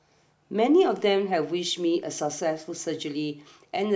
many of them have wish me a successful surgery and a